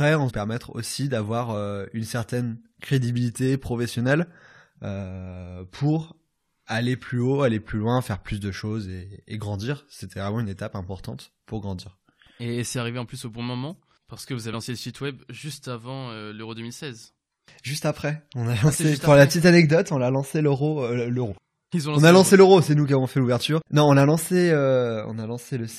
ensuite, permettre aussi d'avoir une certaine crédibilité professionnelle pour aller plus haut, aller plus loin, faire plus de choses et, et grandir. C'était vraiment une étape importante pour grandir. Et c'est arrivé en plus au bon moment parce que vous avez lancé le site web juste avant euh, l'Euro 2016. Juste après. On a ah, lancé, pour la petite anecdote, on a lancé l'Euro. Euh, on a lancé l'Euro, c'est nous qui avons fait l'ouverture. Non, on a lancé, euh, on a lancé le